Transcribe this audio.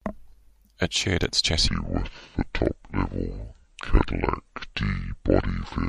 It shared its chassis with the top-level Cadillac D body